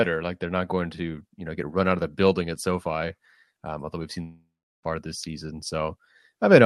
better. Like they're not going to, you know, get run out of the building at SoFi. Um, although we've seen far this season. So, I mean,